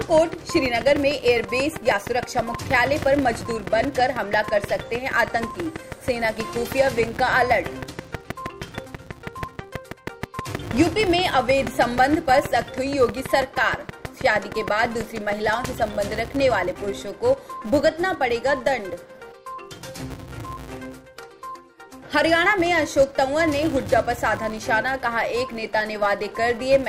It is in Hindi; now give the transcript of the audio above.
श्रीनगर में एयरबेस या सुरक्षा मुख्यालय पर मजदूर बनकर हमला कर सकते हैं आतंकी सेना की खुफिया विंग का अलर्ट यूपी में अवैध संबंध पर सख्त हुई योगी सरकार शादी के बाद दूसरी महिलाओं से संबंध रखने वाले पुरुषों को भुगतना पड़ेगा दंड हरियाणा में अशोक तंवर ने हुड्डा पर साधा निशाना कहा एक नेता ने वादे कर दिए